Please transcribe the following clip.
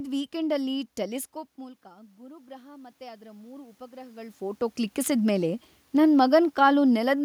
ವೀಕೆಂಡಲ್ಲಿ telescope ಮೂಲಕ ಗುರು ಗ್ರಹ ಮತ್ತೆ ಅದ್ರ ಮೂರು ಉಪಗ್ರಹಗಳ್ ಫೋಟೋ ಕ್ಲಿಕ್ಕಿಸಿದ್ಮೇಲೆ ನನ್‌ ಮಗನ್ ಕಾಲು ನೆಲದ್‌